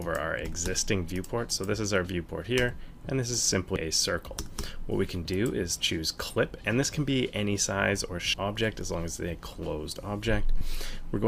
over our existing viewport. So this is our viewport here, and this is simply a circle. What we can do is choose clip, and this can be any size or shaped object as long as it's a closed object. We're